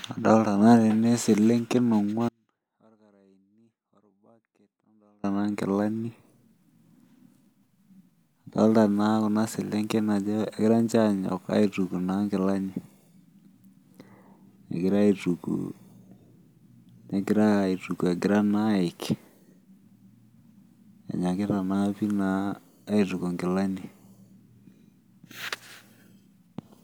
Adolta naa tene selenken oonguan naa nkilani. idoolta naa Kuna selenken ajo egira ninche aanyok aituku naa nkilani, egira aituku, egira naa aik. enyikita naa pii aituku nkilani